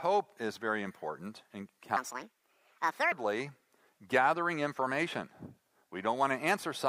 hope is very important in counseling. Uh, thirdly, gathering information. We don't want to answer